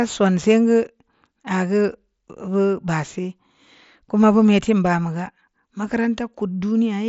sonse’ ngə a gə gə basi koma gə me’ tin bə mungə makaranta kut duniya e’